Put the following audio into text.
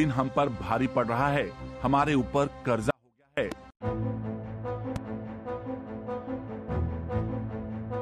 दिन हम पर भारी पड़ रहा है हमारे ऊपर कर्जा है